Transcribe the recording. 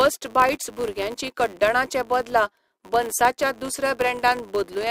first Bites भुरग्यांची कड्डणां चे बदला बन्सा च्या दुसऱ्या ब्रँडान बदलूं